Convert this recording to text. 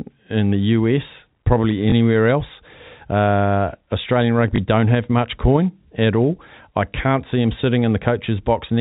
in the US, probably anywhere else. Uh, Australian rugby don't have much coin at all. I can't see him sitting in the coach's box